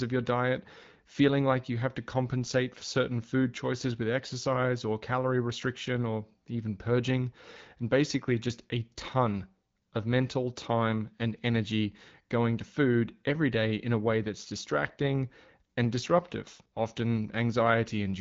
of your diet, feeling like you have to compensate for certain food choices with exercise or calorie restriction or even purging, and basically just a ton of mental time and energy going to food every day in a way that's distracting and disruptive, often anxiety